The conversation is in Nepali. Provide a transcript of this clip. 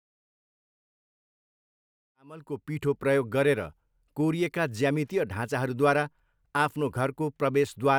मुग्गु भनिने रङ्गीन चामलको पीठो प्रयोग गरेर कोरिएका ज्यामितीय ढाँचाहरूद्वारा आफ्नो घरको प्रवेशद्वार